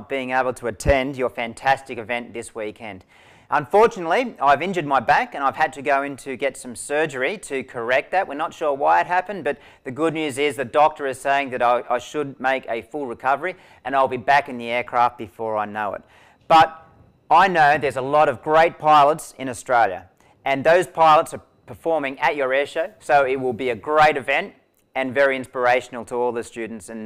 being able to attend your fantastic event this weekend. Unfortunately, I've injured my back and I've had to go in to get some surgery to correct that. We're not sure why it happened, but the good news is the doctor is saying that I, I should make a full recovery and I'll be back in the aircraft before I know it. But I know there's a lot of great pilots in Australia and those pilots are performing at your airshow, so it will be a great event and very inspirational to all the students and